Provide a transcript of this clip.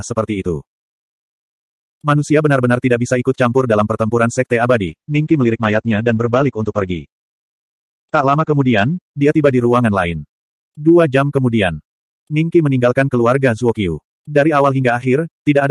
seperti itu. Manusia benar-benar tidak bisa ikut campur dalam pertempuran Sekte Abadi, Ningki melirik mayatnya dan berbalik untuk pergi. Tak lama kemudian, dia tiba di ruangan lain. Dua jam kemudian, Ningki meninggalkan keluarga Zuokyu. Dari awal hingga akhir, tidak